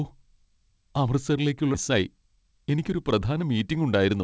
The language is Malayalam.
അമൃത്സറിലേക്കുള്ള മിസ്സായി. എനിക്ക് ഒരു പ്രധാന മീറ്റിംഗ് ഉണ്ടായിരുന്നു.